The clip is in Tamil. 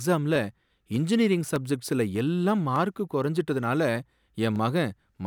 எக்ஸாம்ஸ்ல இன்ஜினியரிங் சப்ஜெக்ட்ஸ்ல எல்லாம் மார்க் குறைஞ்சுட்டதனால என் மகன்